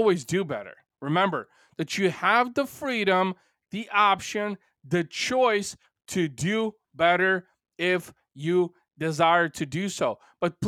always do better. Remember that you have the freedom, the option, the choice to do better if you desire to do so. But